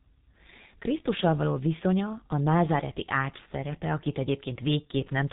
Krisztussal való viszonya, a názáreti ács szerepe, akit egyébként végképp nem